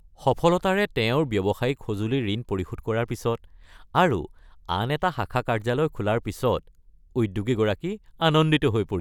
সফলতাৰে তেওঁৰ ব্যৱসায়িক সঁজুলিৰ ঋণ পৰিশোধ কৰাৰ পিছত আৰু আন এটা শাখা কাৰ্যালয় খোলাৰ পিছত উদ্যোগীগৰাকী আনন্দিত হৈ